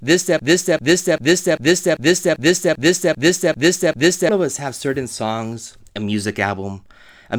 of us have certain songs, a music album, a